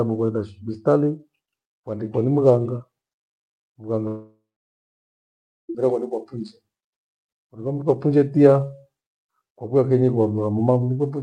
kwaenda shu- bistali andikwa ni mranga. Mranga mira kwaandikiwa punje. Vandu mwanyweka puje tia, kwakwia kenyi kwa mnywe wa mama mvunde